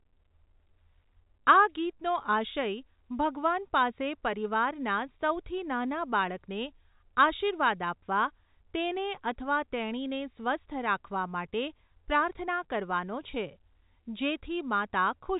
આ ગીતનો આશય ભગવાન પાસે પરિવારના સૌથી નાના બાળકને આશીર્વાદ આપવા, તેને અથવા તેણીને સ્વસ્થ રાખવા માટે પ્રાર્થના કરવાનો છે જેથી માતા ખુશ